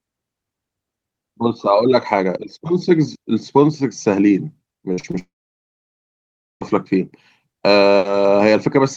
بص هقول لك حاجه السبونسرز السبونسرز سهلين مش مش اتصرف لك فيهم آه هي الفكره بس